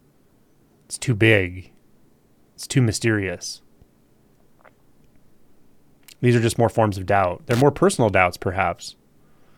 It's too big. It's too mysterious. These are just more forms of doubt. They're more personal doubts, perhaps,